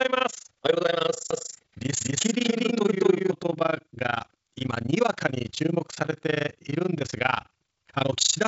います。おはようございます。リスキリングという言葉が今にわかに注目されているんですが、あの、岸田